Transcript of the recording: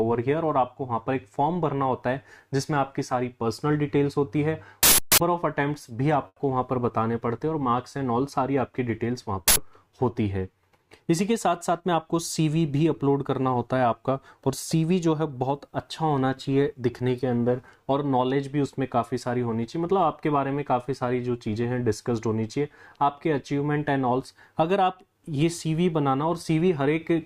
over here और आपको वहाँ पर एक फॉर्म भरना होता है जिसमें आपकी सारी पर्सनल डिटेल्स होती है और नंबर ऑफ अटैम्प्ट भी आपको वहाँ पर बताने पड़ते हैं और मार्क्स एंड ऑल सारी आपकी डिटेल्स वहाँ पर होती है इसी के साथ साथ में आपको सीवी भी अपलोड करना होता है आपका और सीवी जो है बहुत अच्छा होना चाहिए दिखने के अंदर और नॉलेज भी उसमें काफ़ी सारी होनी चाहिए मतलब आपके बारे में काफ़ी सारी जो चीज़ें हैं डिस्कस्ड होनी चाहिए आपके अचीवमेंट एंड ऑल्स अगर आप ये सीवी बनाना और सीवी हर एक